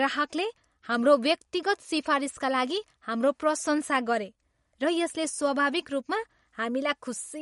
ग्राहकले हाम्रो व्यक्तिगत सिफारिसका लागि हाम्रो प्रशंसा गरे र यसले स्वाभाविक रूपमा हामीलाई खुसी